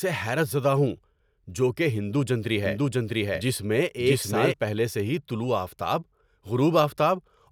سے حیرت زدہ ہوں، جو کہ ہندو جنتری ہے جس میں ایک سال پہلے سے ہی طلوع آفتاب، غروب آفتاب